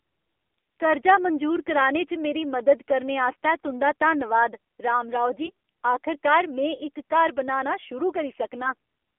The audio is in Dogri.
कर्जा मंजूर कराने च मेरी मदद करने आस्तै तुं'दा धन्नवाद, रामाराओ जी। आखरकार में इक घर बनाना शुरू करी सकनां।